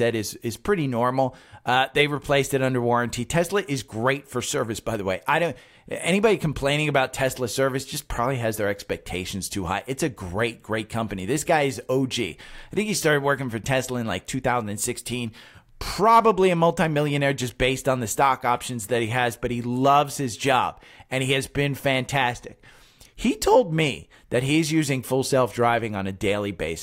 said is is pretty normal. Uh, they replaced it under warranty. Tesla is great for service, by the way. I don't anybody complaining about Tesla service just probably has their expectations too high. It's a great, great company. This guy is OG. I think he started working for Tesla in like 2016 probably a multimillionaire just based on the stock options that he has, but he loves his job and he has been fantastic. He told me that he's using full self driving on a daily basis